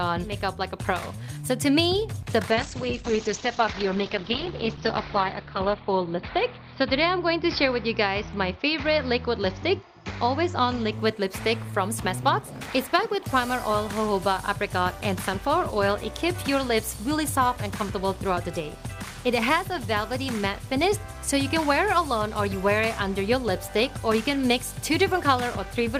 on makeup like a pro? So to me, the best way for you to step up your makeup game is to apply a colorful lipstick. So today I'm going to share with you guys my favorite liquid lipstick Always On Liquid Lipstick from Smashbox. It's packed with primer oil, jojoba, apricot, and sunflower oil. It keeps your lips really soft and comfortable throughout the day. It has a velvety matte finish, so you can wear it alone or you wear it under your lipstick, or you can mix two different color or three different